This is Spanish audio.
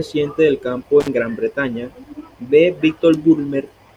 reciente del campo en Gran Bretaña, ve Victor Bulmer-Thomas,